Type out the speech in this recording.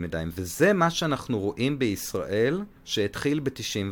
ידיים. וזה מה שאנחנו רואים בישראל שהתחיל ב-95.